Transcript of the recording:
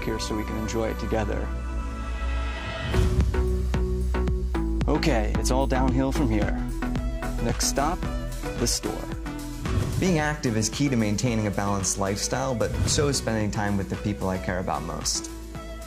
here so we can enjoy it together. Okay, it's all downhill from here. Next stop, the store. Being active is key to maintaining a balanced lifestyle, but so is spending time with the people I care about most.